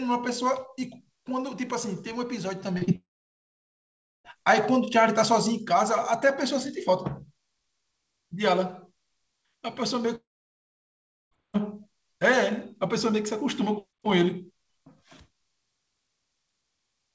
uma pessoa. E quando, tipo assim, tem um episódio também que tá Aí, quando o Charlie tá sozinho em casa, até a pessoa sente falta de ela. A pessoa meio É, a pessoa meio que se acostuma com ele.